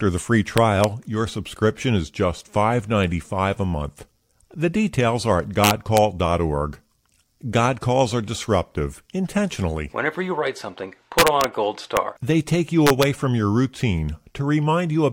the free trial, your subscription is just $5.95 a month. The details are at godcall.org. God calls are disruptive, intentionally. Whenever you write something, put on a gold star. They take you away from your routine to remind you